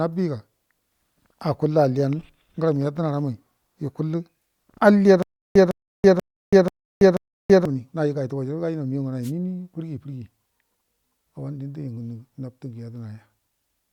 habbi ga akullə aligau ugram yedənaraurai yukullə alliadan muni naji gayi dugoi jorə gajihau ngaui nini fillu fillu wanə dində yu ngə nabtə ngə yedənaya